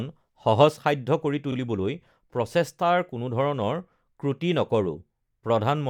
সহজসাধ্য কৰি তুলিবলৈ প্ৰচেষ্টাৰ কোনোধৰণৰ ক্ৰুটি নকৰোঁঃ প্ৰধানমন্ত্ৰী